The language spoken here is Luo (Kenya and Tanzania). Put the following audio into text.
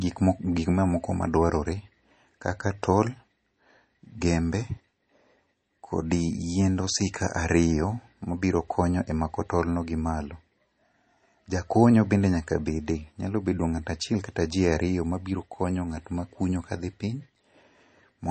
gikma dwarore kaka tol, gembe, kodi yiend osika ariyo mabiro konyo mako tol no gi malo. Ja konyo bende nyaka bede nyalo bedo ngat achiel kata jii ariyo mabiro konyo ngat makunyo kadhi piny